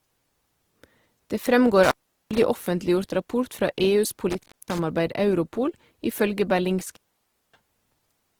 Det fremgår nylig offentliggjort rapport fra EUs politisamarbeid Europol, ifølge Berlingske